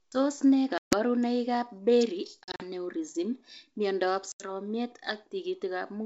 Tos nee kabarunoik ap Bery aneurism, miondoop soromiet ak tigitik ap